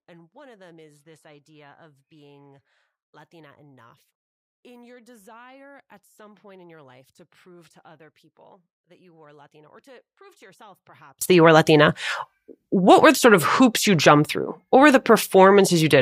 And one of them is this idea of being Latina enough. In your desire at some point in your life to prove to other people that you were Latina or to prove to yourself perhaps that you were Latina, what were the sort of hoops you jumped through? What were the performances you did?